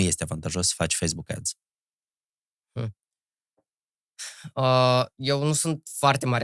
este avantajos să faci Facebook Ads. Uh, eu nu sunt foarte mare